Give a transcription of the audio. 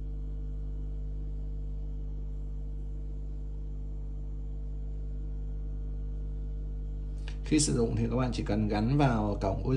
khi sử dụng thì các bạn chỉ cần gắn vào cổng